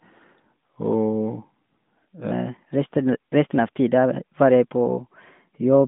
Og resten resten av tida ve var jeg på jobb.